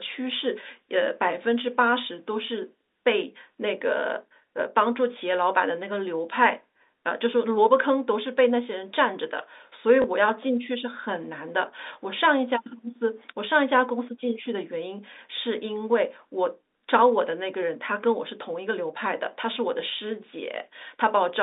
趋势，呃，百分之八十都是被那个呃帮助企业老板的那个流派，呃，就是萝卜坑都是被那些人占着的，所以我要进去是很难的。我上一家公司，我上一家公司进去的原因，是因为我招我的那个人，他跟我是同一个流派的，他是我的师姐，他把我招